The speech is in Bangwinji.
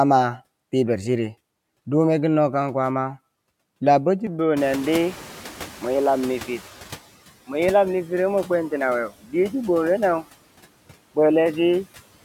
kwaama tiberchere dumeki no kang kwaama la bochi bonendi mwe yilam nifir mweyilam nifireu mwe kwantinaweu diye chiboneneu bwe lee ki